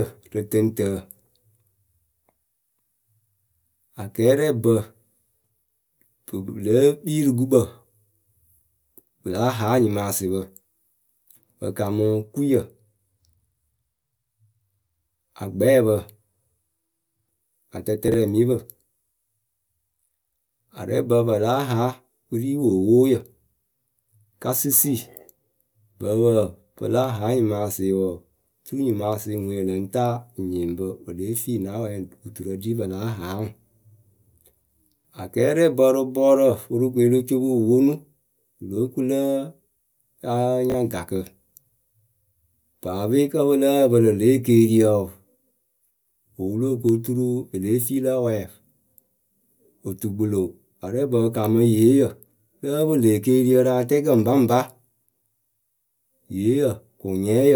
rɨ tɨŋtǝǝ Akɛɛrɛbǝ pɨ, pɨ lée kpii rɨ gʊkpǝ pɨ láa haa anyɩmaasɩpǝ, pɨ kamɨ kouyǝ akpɛɛpǝ, atɨtɛrɛmɩpǝ, arɛɛbǝ pɨ láa haa wɨ ri wowoyǝ kasisii pɨ láa haa nyɩmaasɩɩ wǝǝ. turu nyɩmaasɩɩ ŋwee nɨŋ taa nyɩŋ bɨ wɨ lée fii na wɛɛ duturǝ ɖi pɨ láa haa ŋwʊ. Akɛɛrɛɛbǝ rɨ bɔɔrǝ Worokoe lo co pɨ wɨ ponu Pɨ lóo ku lǝ áa nya gakǝ paape kǝ́ pɨ lǝ́ǝ pɨlɨ lě ekeeriyǝ wɔɔ, ŋwɨ wɨ lóo ku oturu wɨ lée fii lǝ wɛɛwǝ, otukpǝlo, arɛɛbǝ pɨ kamɨ yeeyǝ lǝ́ǝ pɨlɨ ekeeriyǝ rɨ atɛɛkǝ ŋpaŋpa Yeeyǝ kʊnyɛɛyǝ